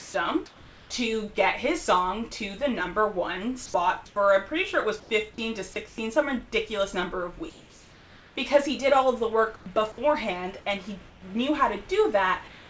system to get his song to the number one spot for, I'm pretty sure it was 15 to 16, some ridiculous number of weeks. Because he did all of the work beforehand and he knew how to do that